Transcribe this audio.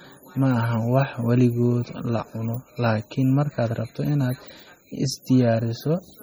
ma aha wax waligood la cuno! Laakiin markaad rabto inaad is-daryeesho